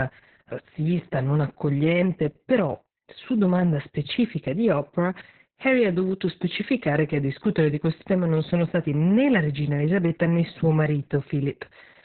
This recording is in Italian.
razzista, non accogliente, però su domanda specifica di Oprah, Harry ha dovuto specificare che a discutere di questo tema non sono stati né la regina Elisabetta né suo marito Philip